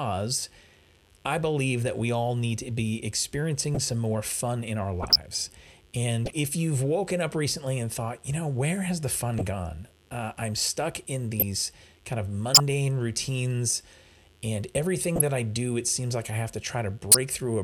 because I believe that we all need to be experiencing some more fun in our lives. And if you've woken up recently and thought, you know, where has the fun gone? uh, I'm stuck in these kind of mundane routines. And everything that I do, it seems like I have to try to break through a